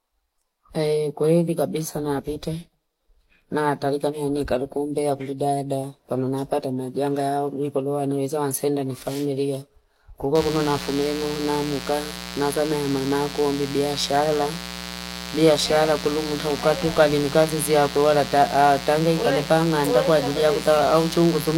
kweli kabisa napita natalika laki kuliku umbea kuli dadaa kwani napata majanga yakunikoloa nezewa nsenda nafamilia, kuko kunu nafunenwa namka nasama mamaa kombe biashala, biashala kulumuta ukati ni azizi yakwe wala ta ata ngenda mpanganda kwajili ya kutawala ne chungu